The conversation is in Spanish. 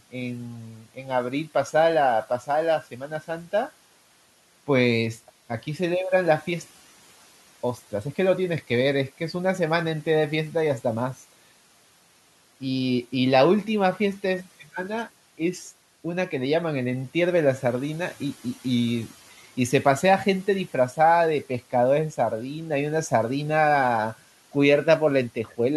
en, en abril, pasada la, pasada la Semana Santa, pues aquí celebran la fiesta Ostras, es que lo tienes que ver, es que es una semana entera de fiesta y hasta más. Y, y la última fiesta de esa semana es una que le llaman el entierro de la sardina y, y, y, y se pasea gente disfrazada de pescadores de sardina Hay una sardina cubierta por lentejuelas,